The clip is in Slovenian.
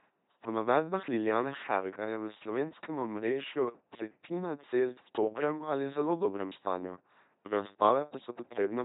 Po navedbah Lilijane Herga je v slovenskem omrežju tretjina cest v dobrem ali zelo dobrem stanju, preostale pa so potrebne